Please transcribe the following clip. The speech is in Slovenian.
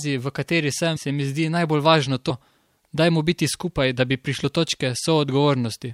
v kateri sem, se mi zdi najbolj važno dajmo biti skupaj, da bi prišli do točke soodgovornosti.